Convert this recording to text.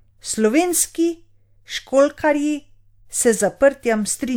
Slovenski školjkarji se z zaprtjem